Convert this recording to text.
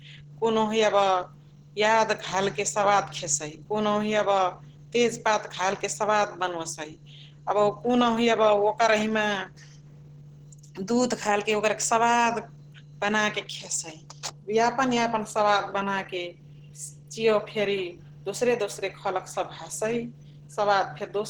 । कुनुहु यब याद घाल्के सवाद खेसइ कुनुहु अब तेज पाता घल्के सवाद बनोसइ अब कुनुहु ओकरही दुध घल्के सवाद बनाके खेसइ । यापन यापन सवाद बनाके चियावा फेरी दोसरे दोसरे खलक सभ हसइ सवाद फेर